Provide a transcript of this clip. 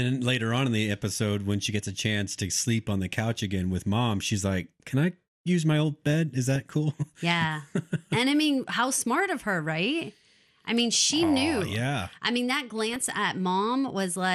then later on in the episode, when she gets a chance to sleep on the couch again with mom, she's like, Can I use my old bed. Is that cool? Yeah. and I mean, how smart of her, right? I mean, she oh, knew. Yeah. I mean, that glance at mom was